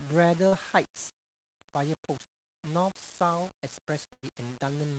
Braddell Heights Fire Post North South Expressway and Dunearn